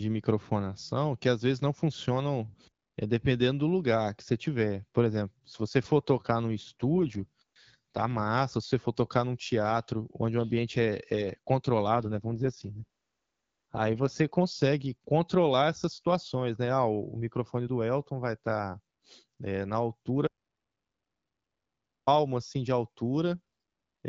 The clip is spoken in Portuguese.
de microfonação que às vezes não funcionam é, dependendo do lugar que você tiver. Por exemplo, se você for tocar num estúdio, tá massa. Se você for tocar num teatro onde o ambiente é, é controlado, né? Vamos dizer assim, né? Aí você consegue controlar essas situações, né? Ah, o, o microfone do Elton vai estar tá, é, na altura, palmo assim de altura,